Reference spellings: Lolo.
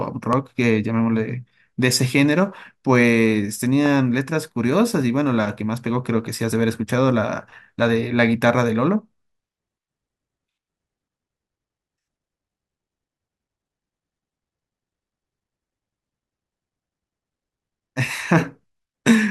pop rock, que llamémosle de ese género, pues tenían letras curiosas y bueno, la que más pegó creo que sí has de haber escuchado, la la de la guitarra de Lolo.